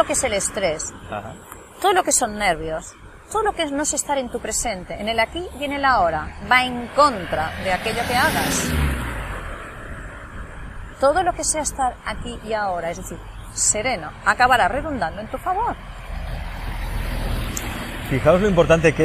que es el estrés, todo lo que son nervios, todo lo que no es estar en tu presente, en el aquí y en el ahora, va en contra de aquello que hagas. Todo lo que sea estar aquí y ahora, es decir, sereno, acabará redundando en tu favor. Fijaos lo importante que